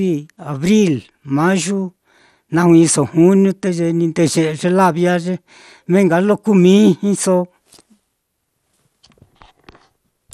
abril, mayu, najuiñiso juniu, te ye ni ndeye'e ye lavi á ye mee nka ye lo kuu mijiso.